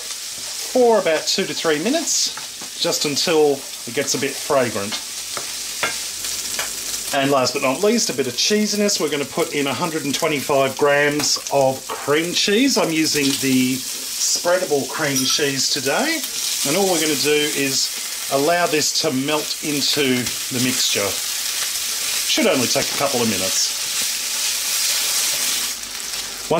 for about two to three minutes, just until it gets a bit fragrant. And last but not least, a bit of cheesiness. We're going to put in 125 grams of cream cheese. I'm using the spreadable cream cheese today. And all we're going to do is allow this to melt into the mixture. Should only take a couple of minutes.